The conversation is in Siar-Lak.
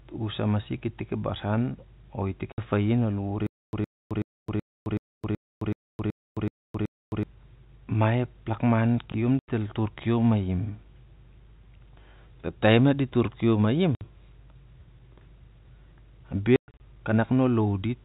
sa masik o itik ep barsan o ep fain el wuri, ma dat el tarkiom mai- in. Taim nadi ur kiom mai- in bel kanak na ol lou dit